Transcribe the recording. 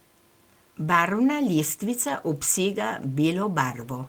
Barvna lestvica obsega belo barvo.